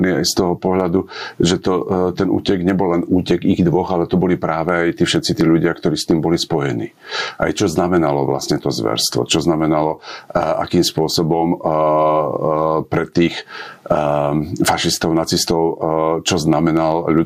aj z toho pohľadu, že to, eh, ten útek nebol len útek ich dvoch, ale to boli práve aj tí všetci tí ľudia, ktorí s tým boli spojení. Aj čo znamenalo vlastne to zverstvo, čo znamenalo, akým spôsobom pre tých Ehm, fašistov, nacistov, eh, čo znamenal